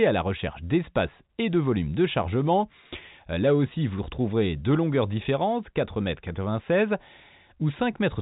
à la recherche d'espace et de volume de chargement. Euh, là aussi, vous retrouverez deux longueurs différentes, 4,96 m ou 5,31